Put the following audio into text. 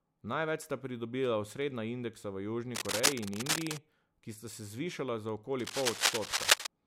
Največ sta pridobila osrednja indeksa v Južni Koreji in Indiji, ki sta se zvišala za okoli pol odstotka.